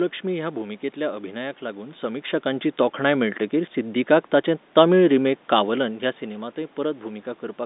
हे भुमिकेंतल्या अभिनयाक लागून समीक्षकांची तोखणाय मेळटकीर सिद्दीकाक ताचे तमिळ रिमेक 'कावलन' ह्या सिनेमांतय परत भुमिका